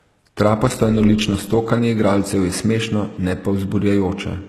Trapasto enolično stokanje igralcev je smešno, ne pa vzburjajoče.